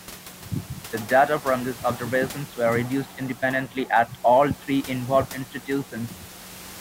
The data from these observations were reduced independently at all three involved institutions.